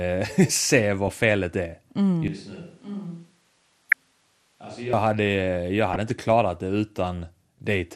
eh, se vad felet är mm. just nu. Mm. Alltså jag hade, jag hade inte klarat det utan dig